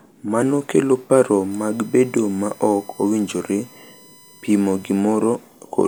Mano kelo paro mag bedo ma ok owinjore, pimo gimoro, kod